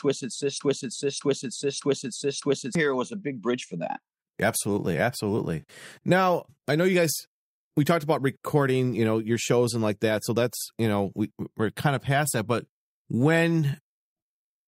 Twisted Sister, Hero was a big bridge for that. Absolutely, absolutely. Now, I know you guys we talked about recording, you know, your shows and like that. So that's, you know, we we're kind of past that, but when I'm